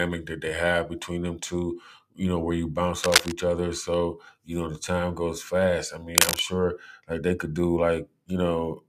that they have between them two you know where you bounce off each other so you know the time goes fast i mean i'm sure like they could do like you know